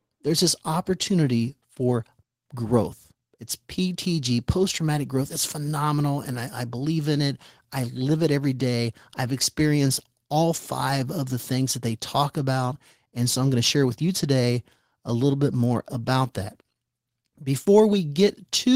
there's this opportunity for growth. It's PTG, post traumatic growth. It's phenomenal, and I, I, believe in it. I live it every day. I've experienced all five of the things that they talk about. And so I'm going to share with you today a little bit more about that. Before we get to